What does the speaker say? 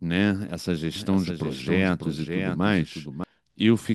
né? Essa gestão de projetos e tudo mais, eu fiquei